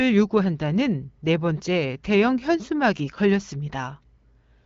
요구한다는 네 번째 대형 현수막이 걸렸습니다.